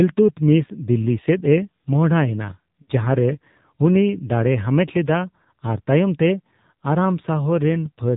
ᱤᱞᱛᱩᱛᱢᱤᱥ ᱫᱤᱞᱞᱤ ᱥᱮᱪᱮ ᱢᱚᱰᱦᱟ ᱮᱱᱟ, ᱡᱟᱦᱟᱸ ᱨᱮ ᱩᱱᱤ ᱫᱟᱲᱮᱭ ᱦᱟᱢᱮᱴ ᱞᱮᱫᱟ ᱟᱨ ᱛᱟᱭᱚᱢᱛᱮ ᱟᱨᱟᱢ ᱥᱟᱦᱚ ᱨᱮᱱ ᱯᱷᱟᱹᱫᱽ